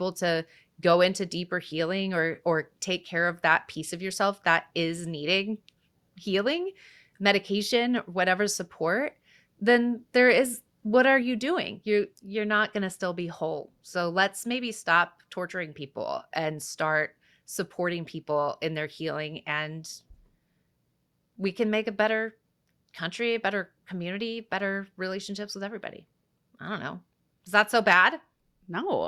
to go into deeper healing or or take care of that piece of yourself that is needing healing, medication, whatever support, then there is what are you doing? You you're not going to still be whole. So let's maybe stop torturing people and start supporting people in their healing and we can make a better country, better community, better relationships with everybody. I don't know. Is that so bad? No.